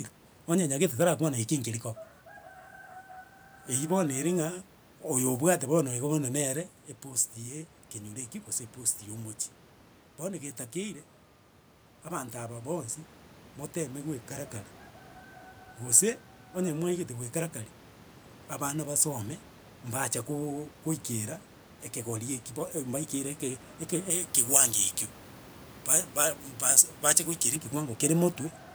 onye nyagete tarakwana ekio nkeri koba. Eywo bono ere ng'a, oyo obwate bono iga bono nere eboost ya ekenyoro ekio gose eboosti ya omochie. Bono getakeire, abanto aba bonsi, moteme goekarakari gose, onye mwaigete goekarakari, abana basome mbacha goikera ekegori eki bo mbaikeire eke eke ekewango ekio, ba- ba- base bache goikera ekewango kere motwe.